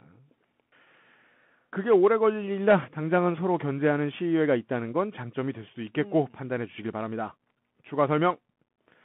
그게 오래 걸릴 일이라 당장은 서로 견제하는 시의회가 있다는 건 장점이 될 수도 있겠고 음. 판단해 주시길 바랍니다. 추가 설명.